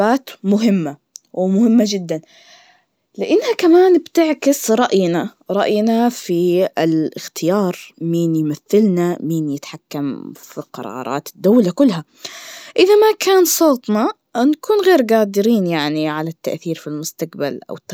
مهمة, ومهمة جداً, لإنها كمان بتعكس رأينا, رأينا في الإختيار, مين يمثلنا, مين يتحكم في قرارات الدولة كلها, إذا ما كان صوتنا, نكون غير قادرين يعني على التأثير في المستقبل, أو